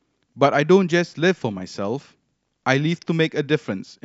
but I don't just live for myself I live to make a difference